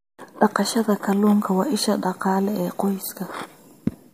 Dhaqashada kalluunka waa isha dhaqaale ee qoyska.